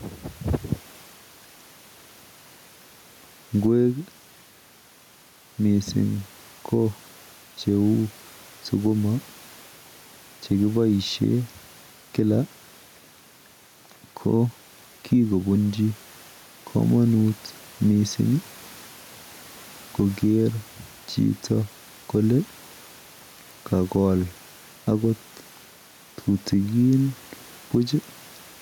Ng'wek mising ko cheu sukuma chekiboishe kila ko kikobunji komonut koker chito kole kakol akot tutikin buch